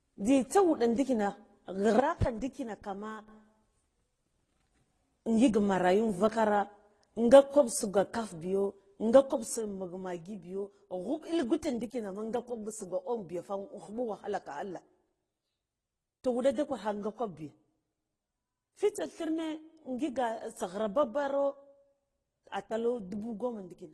jzitsa wuɗe ndikina gliraka ndikinama ngik maerayu unvakara nga kwab suko kaf biyo nga kwab siyo magli biyo ghub ilgate ndikina ma nge kwab suko omo biya fa inghuɓu wahala allah toh wuɗa da kwarkha nga kwaɓ bi fitsa thirne ngiga saghira babaro atalu dubu guna ndikino